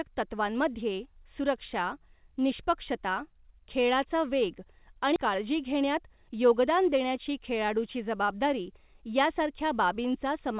तत्त्वांमध्ये सुरक्षा, निष्पक्षता, खेळाचा वेग आणि काळजी घेण्यात योगदान देण्याची खेळाडूची जबाबदारी, यासारख्या बाबींचा